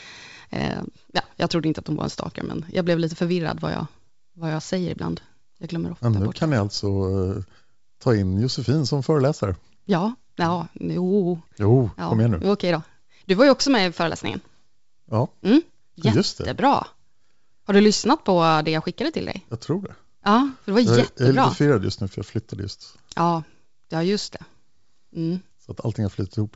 Eh, ja, jag trodde inte att hon var en stalker, men jag blev lite förvirrad vad jag, vad jag säger ibland. Jag glömmer ofta bort. nu kan ni alltså uh, ta in Josefin som föreläsare? Ja, ja, jo. Jo, ja. kom igen nu. Okej då. Du var ju också med i föreläsningen. Ja, mm. Just det. Jättebra. Har du lyssnat på det jag skickade till dig? Jag tror det. Ja, för det var jag, jättebra. Jag är lite firad just nu för jag flyttade just. Ja, ja just det. Mm. Så att allting har flyttat ihop